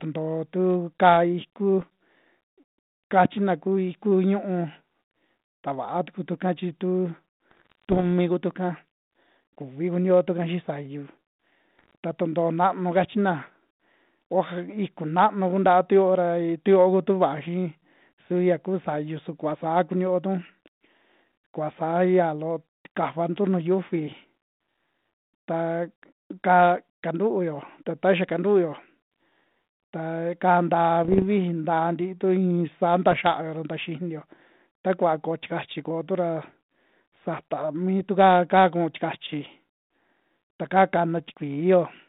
tuntoo tu ka iku, kachina ku iku ñúu ta vaa tuku tu ika chi tu tumi kutu'ka kuvi kuniuotu ika xii sayu, ta tuntoo nanu kachina oja iku naanu ku ntaa tu yo'o ra ii tuyo kutu va'a xi su yakuu sayu, su kuva saa kunioo'tu, kuva saa ya loo tkafatu nuju yiufi ta kaa kantuuyo, ta taya kantuyo ta kaa ntaa viviji nta ntiutu iin saa nta xia'ao ra nta xiniyo ta kuva koo tikachi kootu ra sata mitu kaa kuu tikachi ta kaa kana tikui'o,